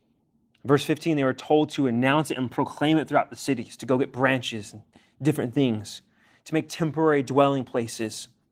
verse 15, they were told to announce it and proclaim it throughout the cities, to go get branches and different things, to make temporary dwelling places